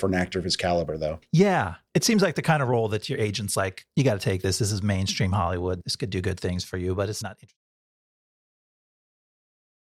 for now actor of his caliber, though. Yeah. It seems like the kind of role that your agent's like, you got to take this. This is mainstream Hollywood. This could do good things for you, but it's not interesting to him as an actor. But he made the